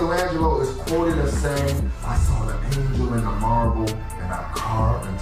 Michelangelo is quoted as saying, I saw the angel in the marble and I carved